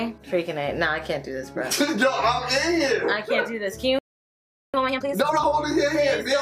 Freaking it. No, I can't do this, bro. no, I'm in here. I can't do this. Can you hold my hand, please? No, I'm not holding your hand. Please,